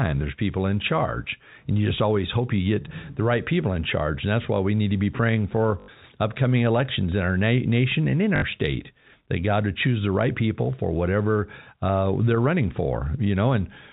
There's people in charge. And you just always hope you get the right people in charge. And that's why we need to be praying for upcoming elections in our na- nation and in our state. That God would choose the right people for whatever uh, they're running for, you know. And